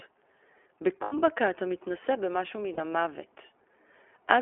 בקומבקה אתה מתנשא במשהו מן המוות. אז